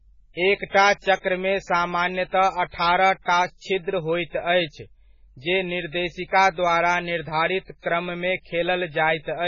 एकटा 'चक्र'मे सामान्यतः अठारहटा छिद्र होइत अछि जे निर्देशिका द्वारा निर्धारित क्रममे खेलल जाइत